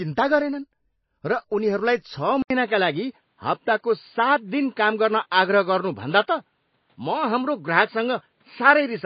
चिन्ता गरेनन् र उनीहरूलाई छ महिनाका लागि हप्ताको सात दिन काम गर्न आग्रह गर्नु भन्दा त म हाम्रो ग्राहकसँग साह्रै